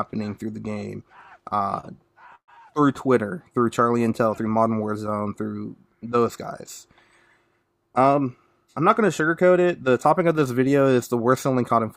happening through the game, uh, through Twitter, through Charlie Intel, through Modern Warzone, through those guys. Um, I'm not going to sugarcoat it. The topic of this video is the worst selling COD in